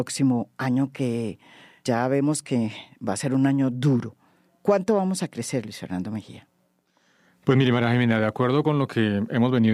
próximo año que ya vemos que va a ser un año duro? ¿Cuánto vamos a crecer, Luis Fernando Mejía? Pues mire, María Jimena, de acuerdo con lo que hemos venido